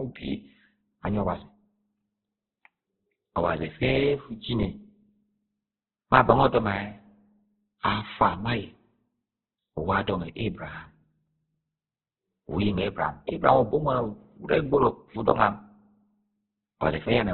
ubi anyi ọbazi. Ọbazi efe ejine ma bang ọdọm ẹ ma ayẹ uwa dọnge Ebraham, uwu yenge Ebraham, Ebraham ubo mọ ure gberuk fu dọng am, ọbazi ẹfẹ eyana